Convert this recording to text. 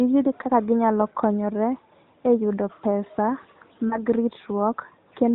giyud kaka ginyalo konyore e yudo pesa ritruok kendo